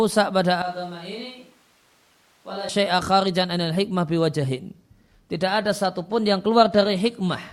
rusak pada agama ini. Wala syai'a kharijan anil hikmah biwajahin. Tidak ada satupun yang keluar dari hikmah.